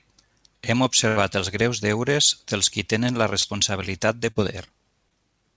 hem observat els greus deures dels qui tenen la responsabilitat de poder.